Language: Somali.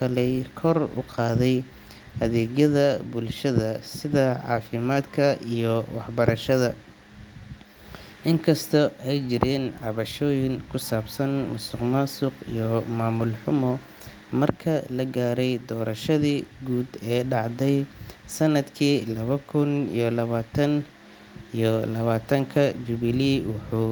kale kor u qaaday adeegyada bulshada sida caafimaadka iyo waxbarashada, inkastoo ay jireen cabashooyin ku saabsan musuqmaasuq iyo maamul xumo. Marka la gaaray doorashadii guud ee dhacday sanadkii laba kun iyo labaatan iyo labaatanka, Jubilee wuxuu